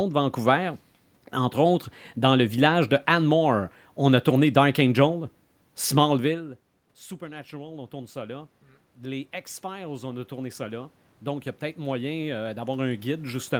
de Vancouver. Entre autres, dans le village de Anmore, on a tourné Dark Angel, Smallville, Supernatural, on tourne ça là. Mm. Les X-Files, on a tourné ça là. Donc, il y a peut-être moyen euh, d'avoir un guide, justement,